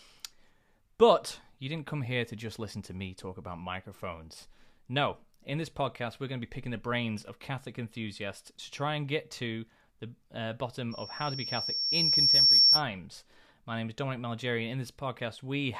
But you didn't come here to just listen to me talk about microphones. No, in this podcast, we're going to be picking the brains of Catholic enthusiasts to try and get to the uh, bottom of how to be Catholic in contemporary times. My name is Dominic Malgeri, and in this podcast, we